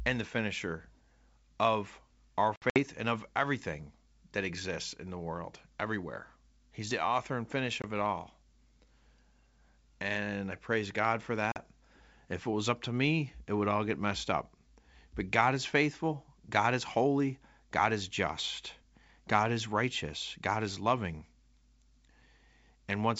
and the finisher of our faith and of everything that exists in the world, everywhere. He's the author and finish of it all. And I praise God for that. If it was up to me, it would all get messed up. But God is faithful, God is holy, God is just, God is righteous, God is loving. And once